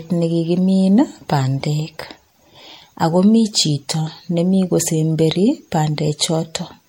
nekikimin bandek ako mi chito nemi kosemberi bandek choton.